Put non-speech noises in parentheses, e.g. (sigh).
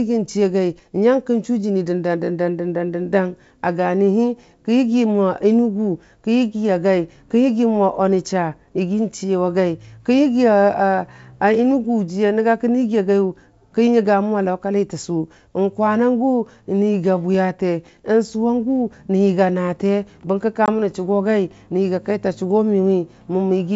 yiyi chiyagai nyang kən chʊ jəni dəndang, dəndang dəndang a gani lii, kən yigimənwa Enugu kən yigi nyai, kən yigimən wa Onitsha yɨgi chiiye wagai kən yigi a (hesitation) Enugu ji a nənga ki nən yiga gayʊ kən nyəyumənwe nənga kabi tʊsʊ kwani nan gʊ nən yigi a bwiyate, sʊwang gʊ nən yigi a nate bərə ki kə mənə chʊgo a gai nən yigi a nate bərəki ka mənə chʊgo a gai nən yiga kaita chʊgom yʊwi, mə mən